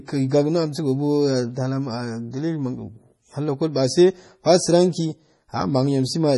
nickagun ansuye yanga hallongo ilpase asirangi a manginyyo gi mosu maon